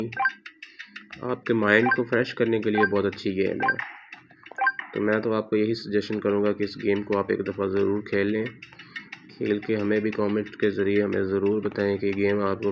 आपके माइंड को फ्रेश करने के लिए बहुत अच्छी गेम है तो मैं तो आपको यही सजेशन करूँगा कि इस गेम को आप एक दफ़ा ज़रूर खेल लें खेल के हमें भी कमेंट के ज़रिए हमें ज़रूर बताएं कि गेम आपको